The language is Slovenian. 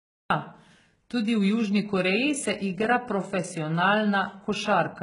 tudi v Južni Koreji se igra profesionalna košarka.